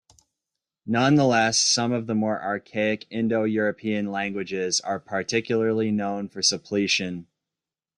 Nonetheless, some of the more archaic Indo-European languages are particularly known for suppletion.